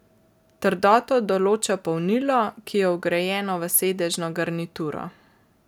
Trdoto določa polnilo, ki je vgrajeno v sedežno garnituro.